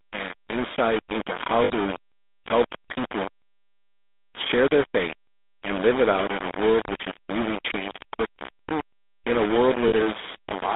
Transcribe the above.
and insight into how to help people share their faith and live it out in a world which is really changing quickly. Mm. In a world where there's a lot